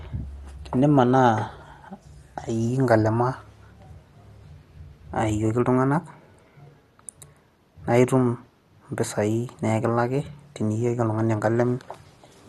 tenimanaa aii inkalema aioki iltungana, naaitum impisai naa ekilaki, tenioki oltungani enkalem,